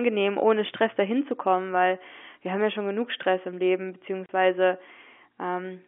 angenehm, ohne Stress dahin zu kommen, weil wir haben ja schon genug Stress im Leben, beziehungsweise ähm,